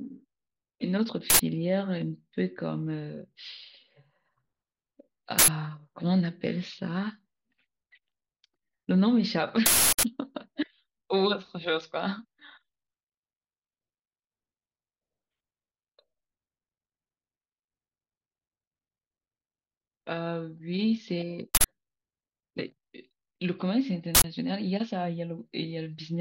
une autre filière un peu comme, euh, ah, comment on appelle ça? Le nom m'échappe. Ou autre chose, quoi. Euh, oui, c'est le, le commerce international. Il y a ça, il y a le, il y a le business